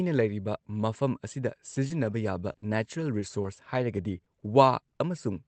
ꯂꯩꯔꯤꯕ ꯃꯐꯝ ꯑꯁꯤꯗ ꯁꯤꯖꯤꯟꯅꯕ ꯌꯥꯕ ꯅꯦꯆꯔꯦꯜ ꯔꯤꯁꯣꯔꯁ ꯍꯥꯏꯔꯒꯗꯤ ꯋꯥ ꯑꯃꯁꯨꯡ